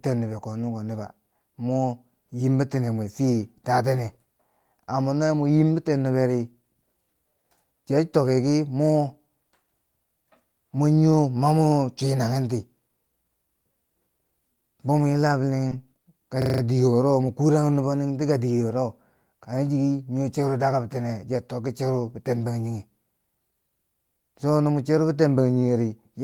Biten nobe koni koni ba, mo yiim bitine mwe fiye daatene, amma no mun yiim biten noberi, chiya tokki ki mo nii wuro mani cwi naghenti, bo mwa yiila binen ka dike wuro mwa kuurang nubo nenti ka dike wuro, ai chiki niwo cheu daga bitene yeri, chiya tokki cheru biten bangjinghe chuwo no mo cheru daga biten bangjinghe cho no mun cheru bi ten bangjigheri